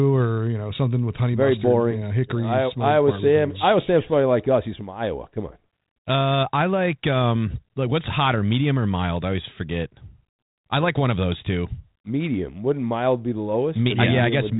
okay. or you know something with honey Very mustard, boring. You hickory. I, Iowa Sam. Iowa Sam's probably like us. He's from Iowa. Come on. Uh, I like um, like what's hotter, medium or mild? I always forget. I like one of those two. Medium. Wouldn't mild be the lowest? Me- yeah, yeah I guess